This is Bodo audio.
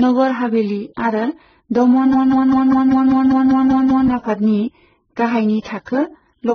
नगर हभेलि आरो दमन आफादनि गाहायनि थाखो